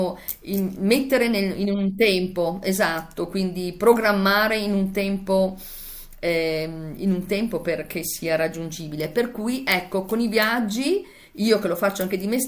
in- mettere nel- in un tempo, esatto, quindi programmare in un tempo, ehm, in un tempo perché sia raggiungibile. Per cui, ecco, con i viaggi, io che lo faccio anche di